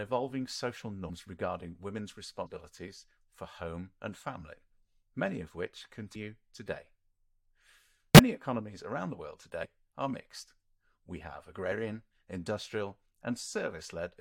evolving social norms regarding women's responsibilities for home and family, many of which continue today. Many economies around the world today are mixed. We have agrarian, industrial, and service led